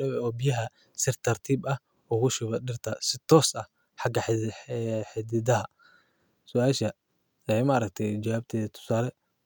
dhabay oo biyaha sir tartiib ah ugu shuba dhirta sidi toos a xagga xididaha. Su'aasha ay maalmahay jaabtay tusaale